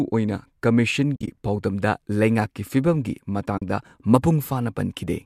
ꯑꯣꯏꯅ ꯀꯝꯃꯤꯁꯟꯒꯤ ꯄꯥꯎꯗꯝꯗ ꯂꯩꯉꯥꯛꯀꯤ ꯐꯤꯕꯝꯒꯤ ꯃꯇꯥꯡꯗ ꯃꯄꯨꯡ ꯐꯥꯅ ꯄꯟꯈꯤꯗꯦ꯫